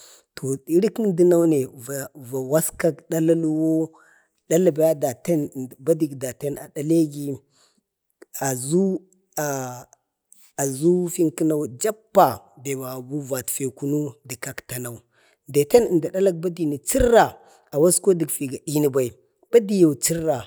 to iri kəmdunau ne va waskak dalunu, dalaza daten, əmdak badek daten adala gi, azu ah ah azu finkənau jappa, bi babu fi vakfi gaku kak tanau. daten əmda a dalak badina chirra awaskanu dək figadini bai, badi yau chirra.